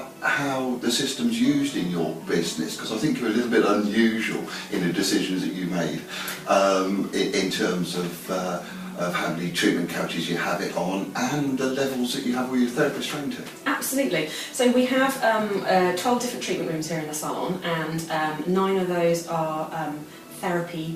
how the system's used in your business? Because I think you're a little bit unusual in the decisions that you made um, in, in, terms of, uh, of how many treatment couches you have it on and the levels that you have with your therapist trained to. Absolutely. So we have um, uh, 12 different treatment rooms here in the salon and um, nine of those are um, therapy